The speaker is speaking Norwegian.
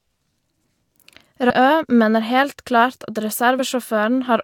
Rangø mener helt klart at reservesjåføren har